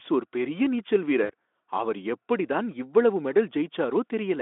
ஒரு பெரிய நீச்சல் வீரர். அவர் எப்படி தான் இவ்வளவு மெடல் ஜெயிச்சாரோ தெரியல